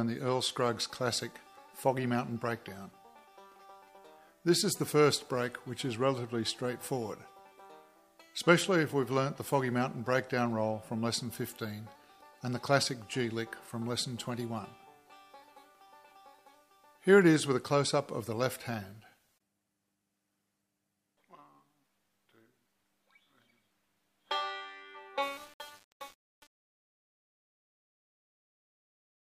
the Earl Scruggs classic, Foggy Mountain Breakdown. This is the first break, which is relatively straightforward, especially if we've learnt the Foggy Mountain Breakdown roll from Lesson 15 and the classic G lick from Lesson 21. Here it is with a close-up of the left hand.